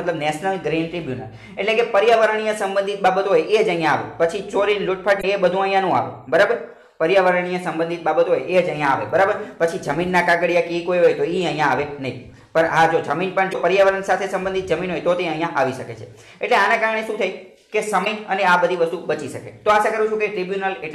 મતલબ national green tribunal એટલે કે પર્યાવરણીય સંબંધિત બાબત હોય એ જ અહીંયા આવે પછી ચોરી લૂંટફાટ ને એ બધું અહીંયાનું આવે બરાબર પર્યાવરણીય સંબંધિત બાબત હોય એ જ અહીંયા આવે બરાબર પછી જમીનના કાગળિયા કે એ કોઈ હોય તો એ અહીંયા આવે નહીં પણ આ જો જમીન પણ જો પર્યાવરણ સાથે સંબંધિત જમીન હોય તો તે અહીંયા આવી શકે છે એટલે આના કારણે શું થાય કે સમય અને આ બધી વસ્તુ બચી શકે તો આશા કરું છું કે ટ્રિબ્યુનલ એટલે